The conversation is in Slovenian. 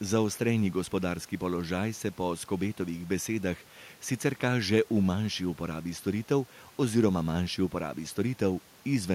Zaostreni gospodarski položaj se po Skobetovih besedah sicer kaže v manjši uporabi storitev oziroma manjši uporabi storitev izven